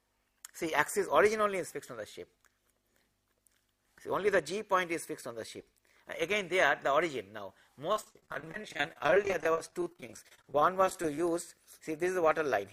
see axis origin only is fixed on the shape see only the g point is fixed on the shape uh, again they are the origin now most convention earlier there was two things one was to use see this is water line